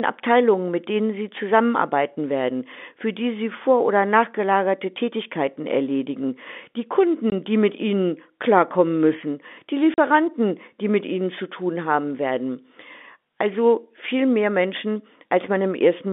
Abteilungen, mit denen Sie zusammenarbeiten werden, für die Sie vor- oder nachgelagerte Tätigkeiten erledigen, die Kunden, die mit Ihnen klarkommen müssen, die Lieferanten, die mit Ihnen zu tun haben werden. Also viel mehr Menschen, als man im ersten